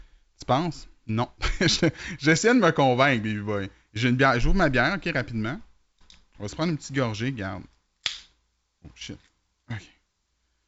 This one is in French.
Tu penses? Non. J'essaie de me convaincre, baby boy. J'ai une bière. J'ouvre ma bière, ok, rapidement. On va se prendre une petite gorgée, garde. Oh shit. Ok.